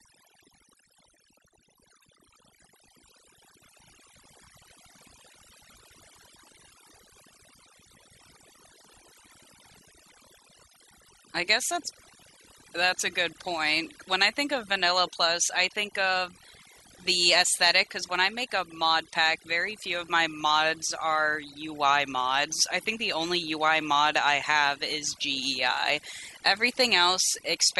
I guess that's that's a good point. When I think of vanilla plus, I think of the aesthetic because when I make a mod pack, very few of my mods are UI mods. I think the only UI mod I have is GEI. Everything else